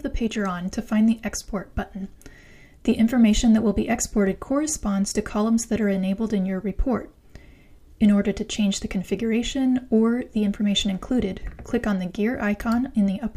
the page you're on to find the Export button. The information that will be exported corresponds to columns that are enabled in your report. In order to change the configuration or the information included, click on the gear icon in the upper